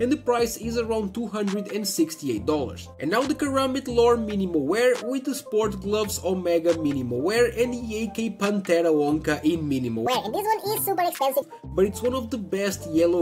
and the price is around $268. And now the Karambit Lore Minimal Wear with the Sport Gloves Omega Minimal Wear and the AK Panthera onca in Minimal Wear and this one is super expensive but it's one of the best yellow